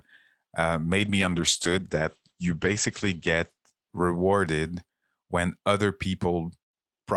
uh, made me understood that you basically get rewarded when other people